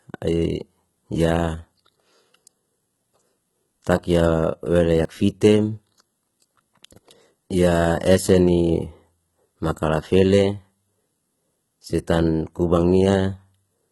ei ya takya welayak fitem ya eseni makarafele setan kubang niya